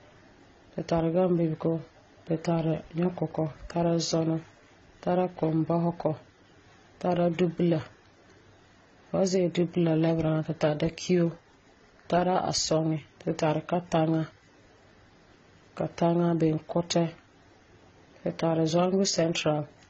tu tari Gambibego, tu tari Nyɔkukɔ, tara Zɔnɔ, tara Kumbɔsegɔ, tara Dubila. Fu san ze'ele Dubila lɛbera na tu tari Dakio, tara Asɔŋe. Tu tari Kataŋa. Kataŋa, Benkutɛ. Tu tari Zuarungu Central.